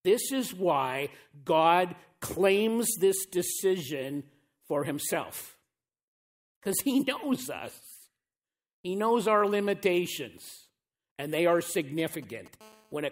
This is why God claims this decision for himself, because he knows us. He knows our limitations, and they are significant when it